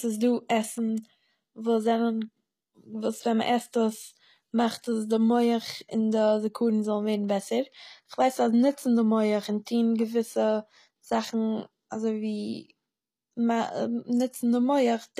ס'איז דא עסן וואס זענען, וואס ווען מ'עסט עס מאכט עס די מוח און די זכרון זאלן ווערן בעסער, איך ווייס אז נוצן דער מוח און טוהן געוויסע זאכן אזוי ווי מ א נוצן די מוח